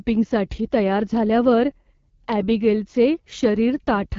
जंपिंगसाठी तयार झाल्यावर ॲबीगेलचे शरीर